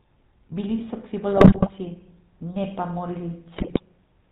Bili so krivolovci, ne pa morilci.